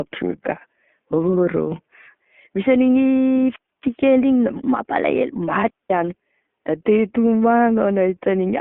,afa-po ka, o ro misy an'igny kely igny da mampalaelo maty iano, da te hitomagny iaho nahita an'igny,